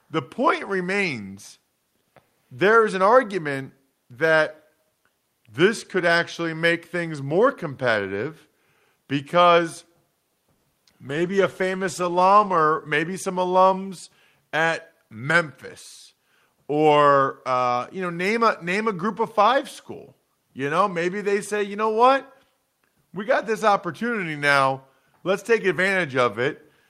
the point remains there is an argument that this could actually make things more competitive because maybe a famous alum or maybe some alums at Memphis or uh, you know name a name a group of five school. You know maybe they say you know what we got this opportunity now let's take advantage of it.